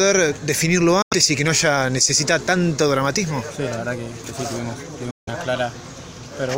poder definirlo antes y que no haya necesita tanto dramatismo? Sí, la verdad que, sí, tuvimos, una clara, pero